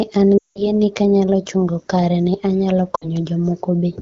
an ni kanyalo chungo kare ne anyalo konyo jomoko be."